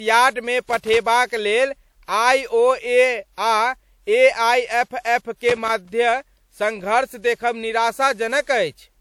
एशियाडमे पठेबाक लेल आइ.ओ.ए. आ ए.आइ.एफ.एफ.क. मध्य संघर्ष देखब निराशाजनक अछि।